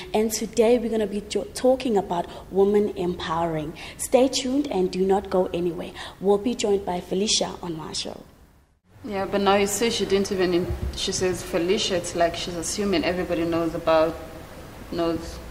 and today we're going to be talking about women empowering. Stay tuned and do not go anywhere. We'll be joined by Felicia on my show. Yeah, but now you say she didn't even. In, she says Felicia. It's like she's assuming everybody knows about knows